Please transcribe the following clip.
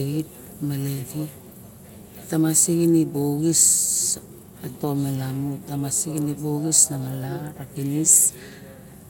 male di madibo buoxis ma to malamu ka tamasik kaine osaxit di masixin madi ma to malamu ma tamasik bu xis kara kinis